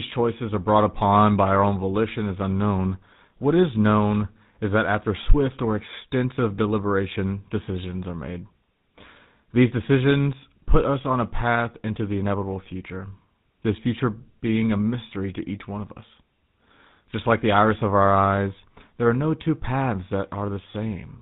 choices are brought upon by our own volition is unknown. What is known is that after swift or extensive deliberation, decisions are made. These decisions put us on a path into the inevitable future, this future being a mystery to each one of us. Just like the iris of our eyes, there are no two paths that are the same,